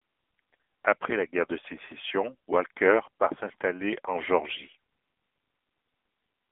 Après la guerre de Sécession, Walker part s'installer en Géorgie.